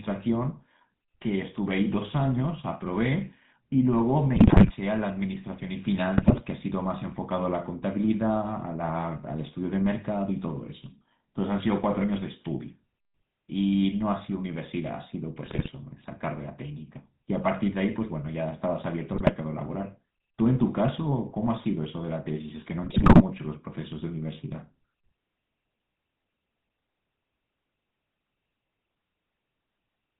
administración que estuve ahí dos años, aprobé y luego me enganché a la administración y finanzas, que ha sido más enfocado a la contabilidad, a la- al estudio de mercado y todo eso. Entonces han sido cuatro años de estudio y no ha sido universidad, ha sido pues eso, esa carrera técnica. Y a partir de ahí, pues bueno, ya estabas abierto al mercado laboral. Tú en tu caso, ¿cómo ha sido eso de la tesis? Es que no entiendo mucho los procesos de universidad.